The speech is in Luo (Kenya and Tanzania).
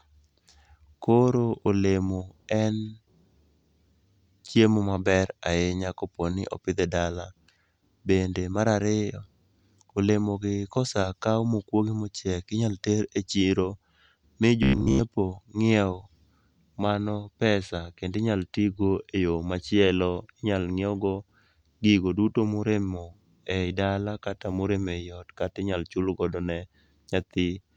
Koro olemo en chiemo maber ahinya koponi opidh e dala. Bende mar raiyo, olemo be kosa kaw mokwogi mochiek, inyalo ter e chiro mi jong'iepo nyiew, mano pesa kendo inyalo tigo eyo machielo, inyalo nyiewgo gigo duto morem e dala kata morem e ot kata inyalo chul godo ne nyathi.